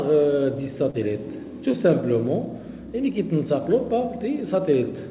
euh, des satellites tout simplement يعني كيتنتقلوا par des satellites.